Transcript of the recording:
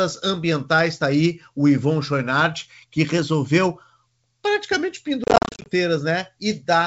ambientais, está aí o Yvon Schoenard, que resolveu praticamente pendurar as chuteiras, né? E dá